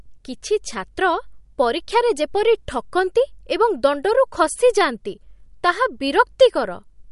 କିଛି ଛାତ୍ର ପରୀକ୍ଷାରେ ଯେପରି ଠକନ୍ତି ଏବଂ ଦଣ୍ଡରୁ ଖସିଯାଆନ୍ତି, ତାହା ବିରକ୍ତିକର